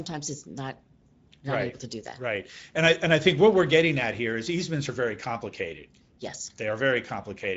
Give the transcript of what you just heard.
sometimes it's not. Not right. able to do that. Right. And I, and I think what we're getting at here is easements are very complicated. Yes. They are very complicated.